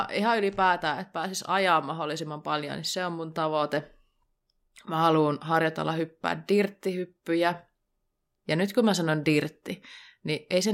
ihan ylipäätään, että pääsis ajaa mahdollisimman paljon, niin se on mun tavoite. Mä haluan harjoitella hyppää dirttihyppyjä. Ja nyt kun mä sanon dirtti, niin ei sen